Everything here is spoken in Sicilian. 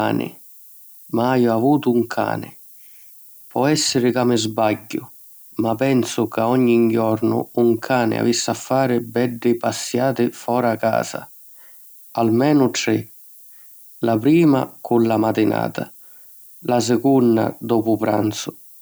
cani. Mai avutu un cani. Po èssiri ca mi sbagghiu, ma pensu ca ogni jornu un cani avissi a fari beddi passiati fora casa; almenu tri: la prima cu la matinata, la secunna dopu pranzu